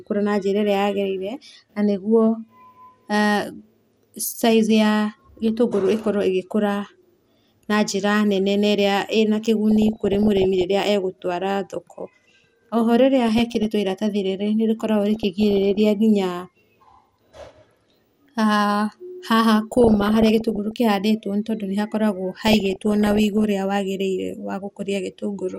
ĩgĩkũra na njĩra ĩrĩa yagĩrĩire, na nĩguo size ya gĩtũngũrũ ĩkorwo ĩgĩkũra na njĩra nene na ĩrĩa ĩna kũgũnĩ kũrĩ mũrĩmi rĩrĩa egũtwara thoko. Oho rĩrĩa hekĩrĩtwo iratathĩ rĩrĩ nĩrĩkoragwo rĩkĩgĩrĩrĩria ngĩnya haha kũũma, harĩa gĩtũngũrũ kĩhandĩtwo, nĩ tondũ hakoragwo haigĩtwo na wĩigũ ũrĩa wagĩrĩire wa gũkũrĩa gĩtũngũrũ.